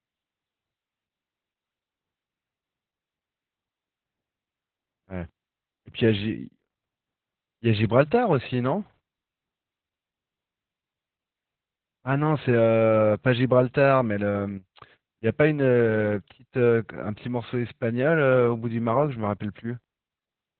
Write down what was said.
Ouais. Et puis, il y, a Gi- il y a Gibraltar aussi, non? Ah non, c'est euh, pas Gibraltar, mais le... il n'y a pas une, euh, petite, euh, un petit morceau espagnol euh, au bout du Maroc, je me rappelle plus.